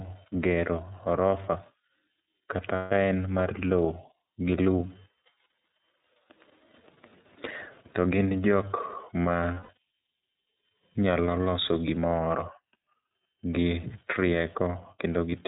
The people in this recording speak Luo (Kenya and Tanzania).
gero gorofa, kata ka en mar lo gi lum. To gin jok ma nyalo loso gimoro gi trieko kendo gi